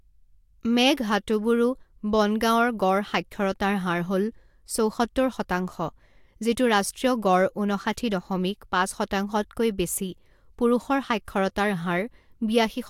মেঘহাটুবুৰু বন গাঁৱৰ গড় সাক্ষৰতাৰ হাৰ হ'ল চৌসত্তৰ শতাংশ যিটো ৰাষ্ট্ৰীয় গড় ঊনষাঠি দশমিক পাঁচ শতাংশতকৈ বেছি পুৰুষৰ সাক্ষৰতাৰ হাৰ বিয়াশী